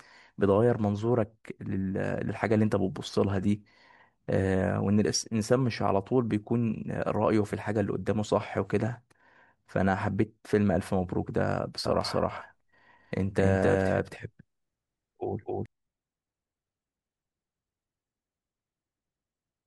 بتغير منظورك لل- للحاجة اللي انت بتبص لها دي آه وان الإس- الانسان مش على طول بيكون رأيه في الحاجة اللي قدامه صح وكده فانا حبيت فيلم الف مبروك ده بصراحة انت بتحب تقول